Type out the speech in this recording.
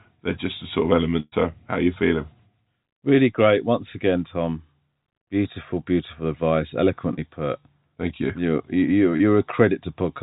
They're just a sort of element to how you're feeling. Really great once again, Tom. Beautiful, beautiful advice, eloquently put. Thank you. You you you're a credit to